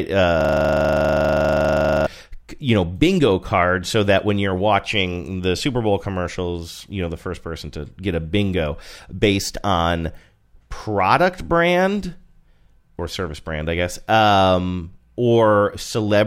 uh, you know bingo cards so that when you're watching the super bowl commercials you know the first person to get a bingo based on product brand or service brand i guess um, or celebrity